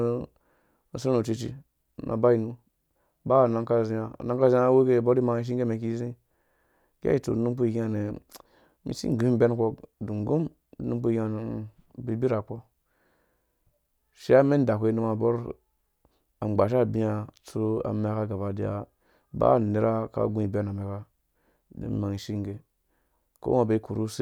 na usĩrhũ ucuci na bang inu, uba anang aka ziã anang aka ziã a weke bɔr imanga ishingge umɛn iki ĩndzek. ĩnggea itsu unum ukpu ighiã nɛ̃, isi ĩnggũn ibɛ kpɔ udunggum, unum ukpuighinga nɛ̃ mm ubibi rakpɔ ashia umɛn idaka we unuma bɔr angbashi abĩã atsu uzarhunga ugaba daya uba unera aka agu ibɛn ba. Don imang ishingge uko ngo ubee ikurhu use,